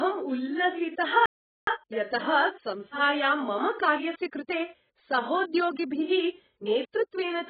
अहम् उल्लसितः यतः संस्थायां मम कार्यस्य कृते सहोद्योगिभिः, नेतृत्वेन